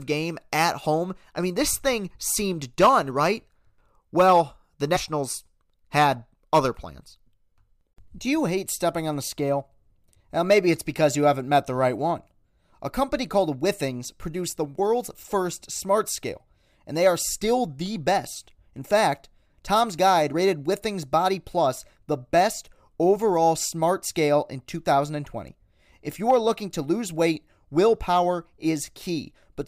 game at home. I mean, this thing seemed done, right? Well, the Nationals had other plans. Do you hate stepping on the scale? Now, maybe it's because you haven't met the right one. A company called Withings produced the world's first smart scale, and they are still the best. In fact, Tom's Guide rated Withings Body Plus the best overall smart scale in 2020. If you are looking to lose weight, willpower is key, but